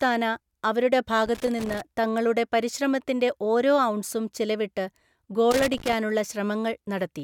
അവരുടെ ഭാഗത്ത് നിന്ന്, തങ്ങളുടെ പരിശ്രമത്തിന്റെ ഓരോ ഔൺസും ചെലവിട്ട് ഗോളടിക്കാനുള്ള ശ്രമങ്ങൾ നടത്തി.